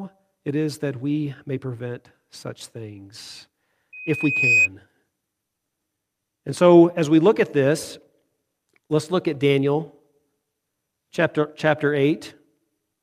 it is that we may prevent such things if we can. And so, as we look at this, let's look at Daniel chapter, chapter 8.